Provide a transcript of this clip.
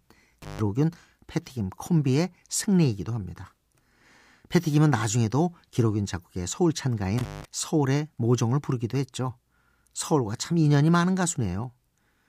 기록윤 패티김 콤비의 승리이기도 합니다. 패티김은 나중에도 기록윤 작곡의 서울 찬가인 서울의 모종을 부르기도 했죠. 서울과 참 인연이 많은 가수네요.